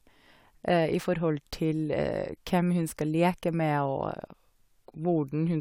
I forhold til hvem hun skal leke med, og hvordan hun